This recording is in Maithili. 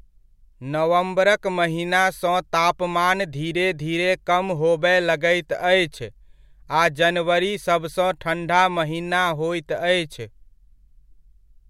नवम्बरक महिना सँ तापमान धीरे धीरे कम होबय लगैत अछि आ जनवरी सबसँ ठण्ढा महिना होइत अछि।